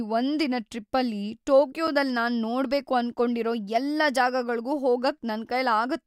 ಒಂದ್ ದಿನದ್ ಟ್ರಿಪ್ಪಲ್ಲಿ ಟೋಕಿಯೊದಲ್ ನಾನ್ ನೋಡ್ಬೇಕು ಅನ್ಕೊಂಡಿರೋ ಎಲ್ಲಾ ಜಾಗಗಳ್ಗೂ ಹೋಗಕ್ ನನ್ಕೈಲ್‌ ಆಗತ್ತಾ?